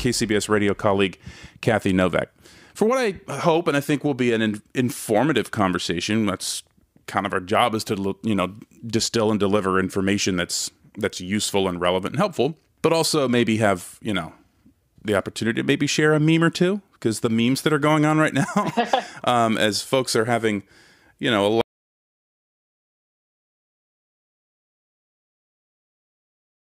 KCBS radio colleague, Kathy Novak, for what I hope and I think will be an in- informative conversation. That's kind of our job is to you know distill and deliver information that's that's useful and relevant and helpful, but also maybe have you know the opportunity to maybe share a meme or two because the memes that are going on right now, um, as folks are having you know a